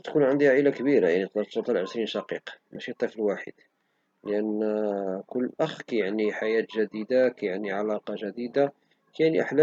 تكون عندي عائلة كبيرة تقدر توصل حتلى لعشرين شقيق ماشي طفل واحد لأن كل أخ كيعني حياة جديدة كيعني علاقة جديدة كيعني أحلام